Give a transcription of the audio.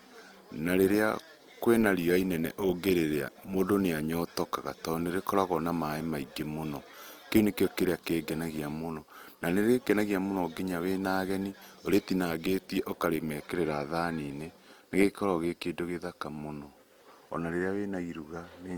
na rĩrĩa kwĩna riũa inene ũngĩrĩrĩa, mũndũ nĩ anyotokaga to nĩ rĩkoragwo na maĩ maingĩ mũno. Kĩu nĩkĩo kĩrĩa kĩngenagia mũno. Na nĩ rĩrĩngenagia mũno nginya wĩna ageni ũrĩtinangĩtie ũkamekĩrĩra thani-inĩ, nĩ gĩkoragwo gĩ kĩndũ gĩthaka mũno. Ona rĩrĩa wĩna iruga nĩ